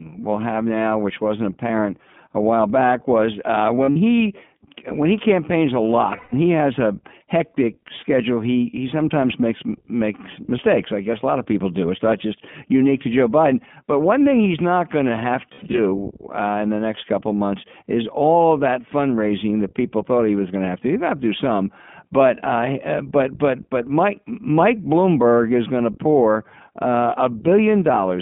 will have now, which wasn't apparent a while back, was uh, when he when he campaigns a lot, he has a hectic schedule, he he sometimes makes makes mistakes. I guess a lot of people do. It's not just unique to Joe Biden. But one thing he's not going to have to do uh, in the next couple months is all that fundraising that people thought he was going to have to. He's going to have to do some, but uh, uh, but but but Mike Mike Bloomberg is going to pour uh, a billion dollars